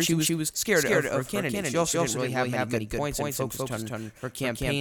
and she was scared of her candidate. She also didn't really have many good points and focused on her campaign